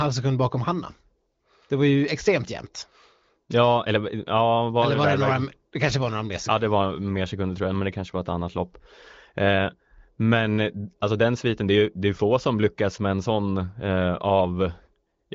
halv sekund bakom Hanna. Det var ju extremt jämnt. Ja, eller, ja, var eller var det, det några, det kanske var några mer sekunder. Ja, det var mer sekunder tror jag, men det kanske var ett annat lopp. Eh, men eh, alltså den sviten, det är ju det är få som lyckas med en sån eh, av ja